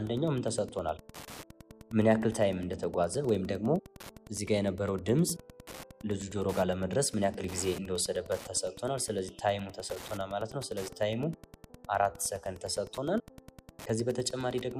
አንደኛው ምን ተሰጥቶናል፣ ምን ያክል ታይም እንደተጓዘ ወይም ደግሞ እዚህ ጋር የነበረው ድምፅ ልጁ ጆሮ ጋር ለመድረስ ምን ያክል ጊዜ እንደወሰደበት ተሰጥቶናል። ስለዚህ ታይሙ ተሰጥቶናል ማለት ነው። ስለዚህ ታይሙ አራት ሰከንድ ተሰጥቶናል። ከዚህ በተጨማሪ ደግሞ